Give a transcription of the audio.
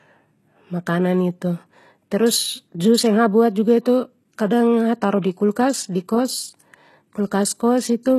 makanan itu, terus jus yang ha buat juga itu kadang ha taruh di kulkas di kos kulkas kos itu,